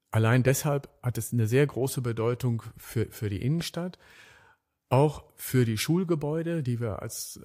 Allein deshalb hat es eine sehr große Bedeutung für, für die Innenstadt, auch für die Schulgebäude, die wir als,